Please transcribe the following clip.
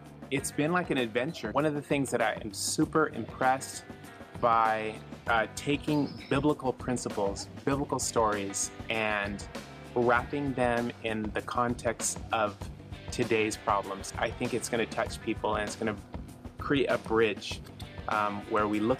It's been like an adventure. One of the things that I am super impressed by uh, taking biblical principles, biblical stories, and wrapping them in the context of today's problems. I think it's going to touch people and it's going to create a bridge um, where we look